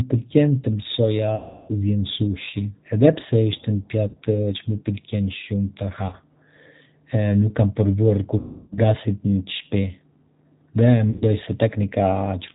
pëlqente të mësoja të zienj sushi. Edhe pse është një pjatë që më pëlqen shumë ta ha, nuk kam provuar kurrë përgatis në shtëpi, dhe mendoj se teknika